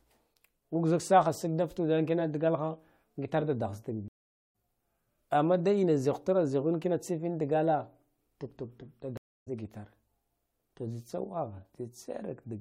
uk saha da sig da fhe dan kina digaal ha, nga da dahsdig ama da ina ziyh tira zighivin kina digal tuk tuk da darsdig itar to tsitsa wagha cerak dig